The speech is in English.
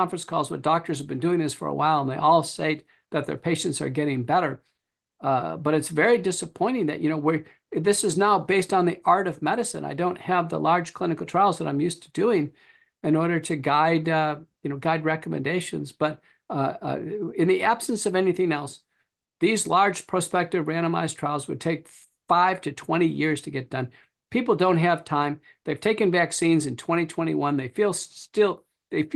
conference calls with doctors who've been doing this for a while, and they all say that their patients are getting better. Uh, but it's very disappointing that you know we're this is now based on the art of medicine. I don't have the large clinical trials that I'm used to doing in order to guide uh, you know guide recommendations. But uh, uh in the absence of anything else, these large prospective randomized trials would take five to 20 years to get done. People don't have time. They've taken vaccines in 2021. They feel still they